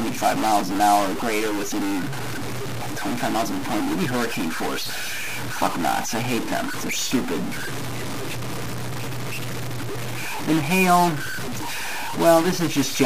75 miles an hour or greater within 25 miles of a point, maybe hurricane force. Fuck knots. I hate them. They're stupid. Then hail. Well, this is just